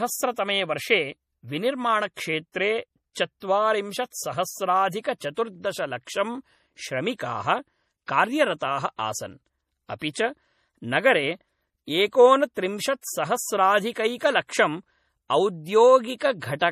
वर्षे विनिर्माणक्षेत्रे चत्वारिंशत्सहस्राधिकचतुर्दशलक्षं श्रमिकाः कार्यरताः आसन्, अपि च नगरे एकोनत्रिंशत्सहस्राधिकैकलक्षम् औद्योगिकघटकाः